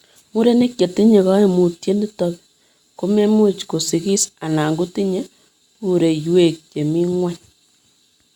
Murenik chetinyee kaimutiet nitok komemuch kosigis anan ko tinyee pureiwek chemii ngony.